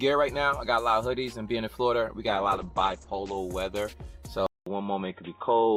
gear right now. I got a lot of hoodies and being in Florida, we got a lot of bipolar weather. So one moment it could be cold.